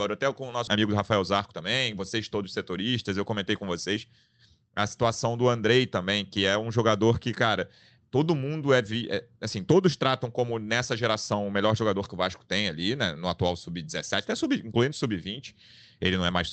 Até com o nosso amigo Rafael Zarco também, vocês todos setoristas, eu comentei com vocês a situação do Andrei também, que é um jogador que, cara, todo mundo é, vi... é, assim, todos tratam como nessa geração o melhor jogador que o Vasco tem ali, né, no atual sub-17, até sub, incluindo sub-20. Ele não é mais